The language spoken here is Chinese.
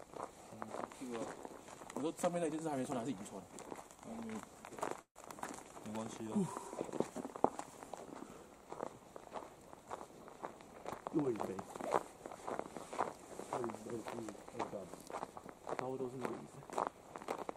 嗯，这个，我说上面那件事还没错呢，还是已经错了？嗯，没关系啊。又一杯。都是都是那个，差不多都是那个意思。